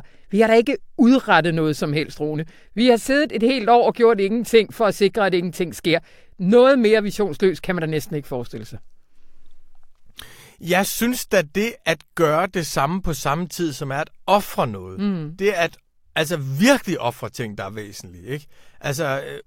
vi har da ikke udrettet noget som helst, Rune. Vi har siddet et helt år og gjort ingenting for at sikre, at ingenting sker. Noget mere visionsløst kan man da næsten ikke forestille sig. Jeg synes da, det at gøre det samme på samme tid, som er at ofre noget, mm. det er at altså virkelig ofre ting, der er væsentlige, ikke? Altså, øh,